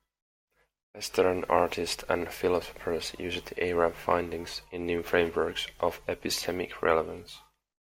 Western artists and philosophers used the Arab findings in new frameworks of epistemic relevance.